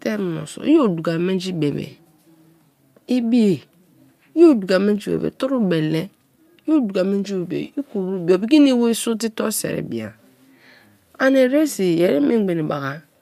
mo so, i o duka menji bebe ibi-e, i o duka menji bebe torubele, i oduka menji bebe i kruru bia, opiki ini iworisote i torsheri bia ani eresi yeri memgba enebaka